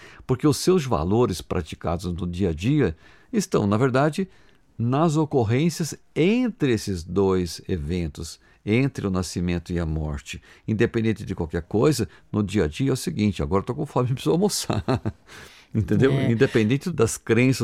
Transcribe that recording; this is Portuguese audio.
Porque os seus valores praticados no dia a dia estão, na verdade, nas ocorrências entre esses dois eventos, entre o nascimento e a morte. Independente de qualquer coisa, no dia a dia é o seguinte: agora estou com fome, preciso almoçar. Entendeu? É. Independente das crenças